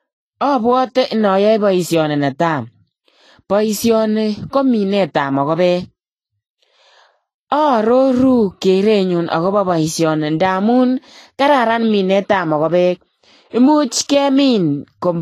Aabwate inayoe boisioni netai, boisioni ko minetab mokobek, aaroru akobo boisiani ndamuun kararan minetab mokobek, imuch kemin